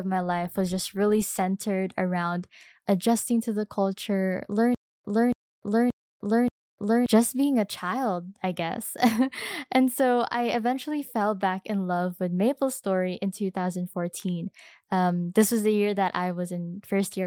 of my life was just really centered around adjusting to the culture, learning just being a child, I guess. and so I eventually fell back in love with Maple Story in 2014. Um, this was the year that I was in first year